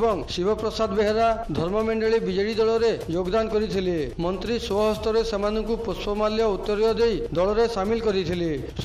ଏବଂ ଶିବପ୍ରସାଦ ବେହେରା ଧର୍ମମେଣ୍ଡଳୀ ବିଜେଡି ଦଳରେ ଯୋଗଦାନ କରିଥିଲେ ମନ୍ତ୍ରୀ ସ୍ୱହସ୍ତରେ ସେମାନଙ୍କୁ ପୁଷ୍ପମାଲ୍ୟ ଉତ୍ତରୀୟ ଦେଇ ଦଳରେ ସାମିଲ କରିଥିଲେ